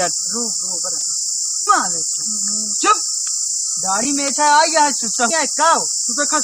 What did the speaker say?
TET रुक रुक पर चुप दाढ़ी मेछा आ गया है आए काओ तू तो